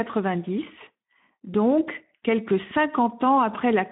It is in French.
1890, donc quelques 50 ans après la